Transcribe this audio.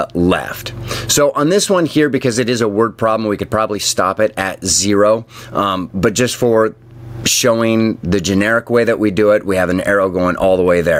left. So on this one here, because it is a word problem, we could probably stop it at zero. Um, but just for showing the generic way that we do it. We have an arrow going all the way there.